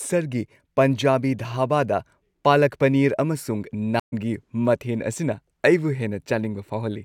ꯑꯝꯔꯤꯠꯁꯔꯒꯤ ꯄꯟꯖꯥꯕꯤ ꯙꯥꯕꯥꯗ ꯄꯂꯛ ꯄꯅꯤꯔ ꯑꯃꯁꯨꯡ ꯅꯥꯟꯒꯤ ꯃꯊꯦꯟ ꯑꯁꯤꯅ ꯑꯩꯕꯨ ꯍꯦꯟꯅ ꯆꯥꯅꯤꯡꯕ ꯐꯥꯎꯍꯜꯂꯤ꯫